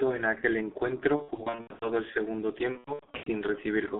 en aquel encuentro jugando todo el segundo tiempo y sin recibir